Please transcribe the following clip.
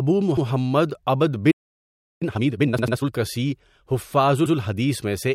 ابو محمد عبد بن حميد بن نصر الكسی حفاظ الحديث میں سے